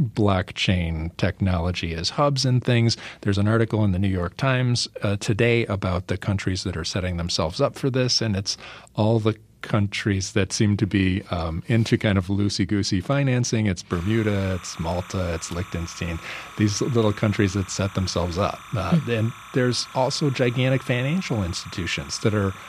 blockchain technology as hubs and things. There's an article in the New York Times uh, today about the countries that are setting themselves up for this, and it's all the countries that seem to be um, into kind of loosey goosey financing. It's Bermuda, it's Malta, it's Liechtenstein, these little countries that set themselves up. Uh, hmm. And there's also gigantic financial institutions that are